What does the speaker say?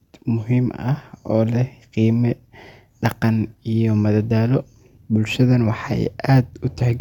muhiim ah oo leh qiime dhaqan iyo madadaalo. Bulshadan waxay aad u